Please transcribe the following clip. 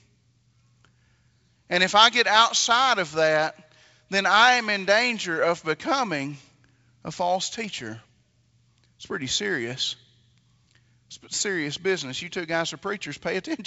And if I get outside of that, then I am in danger of becoming a false teacher. It's pretty serious. It's serious business. You two guys are preachers, pay attention.